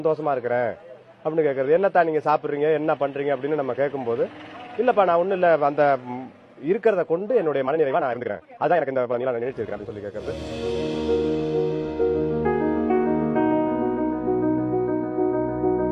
சந்தோஷமா இருக்கிறேன் அப்படின்னு கேட்கறது என்னத்தான் நீங்க சாப்பிடுறீங்க என்ன பண்றீங்க அப்படின்னு நம்ம கேட்கும்போது இல்லப்பா நான் ஒண்ணு இல்ல அந்த இருக்கிறத கொண்டு என்னுடைய மனநிறைவா நான் இருந்துக்கிறேன் அதுதான் எனக்கு இந்த இவ்வளவு நீளம் நினைச்சு இருக்கிறேன் அப்படின்னு சொல்லி கேட்கறது